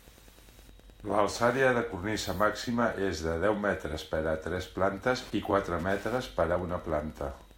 L'alçària de cornisa màxima és de deu metres per a tres plantes i quatre metres per a una planta.